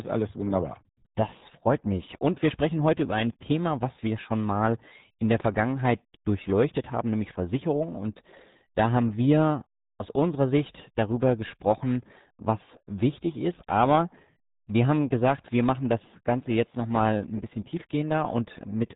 ist alles wunderbar. Das freut mich. Und wir sprechen heute über ein Thema, was wir schon mal in der Vergangenheit durchleuchtet haben, nämlich Versicherung. Und da haben wir aus unserer Sicht darüber gesprochen, was wichtig ist, aber wir haben gesagt, wir machen das Ganze jetzt nochmal ein bisschen tiefgehender und mit